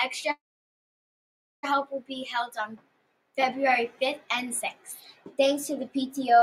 Extra help will be held on February 5th and 6th. Thanks to the PTO